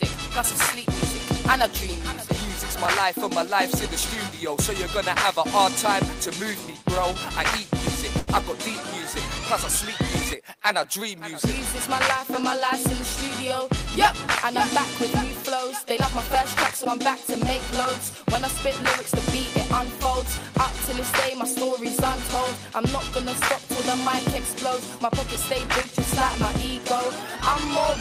plus I sleep music, and I dream music. Music's my life, and my life's in the studio, so you're gonna have a hard time to move me, bro. I eat music, I got deep music, plus I sleep music, and I dream music. Music's my life, and my life's in the studio. Yup, and I'm back with new flows. They love my first track, so I'm back to make loads. When I spit lyrics, the beat it unfolds. Up till this day, my story's untold. I'm not gonna stop my pockets stay big just like my ego. I'm more